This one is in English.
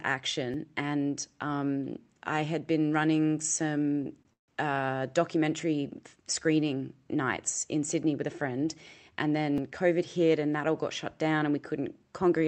action, and um, I had been running some uh, documentary screening nights in Sydney with a friend, and then COVID hit, and that all got shut down, and we couldn't congregate